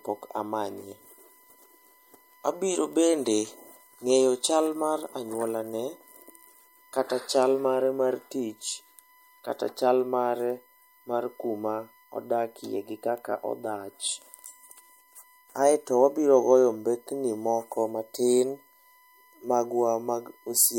pok amanye. Abiro bende ng'eyo chal mar anyuola mare, kata chal mare mar tich, kata chal mare mar kuma odakie kaka odhach. Aeto wabiro goyo mbekni moko matin magwa mag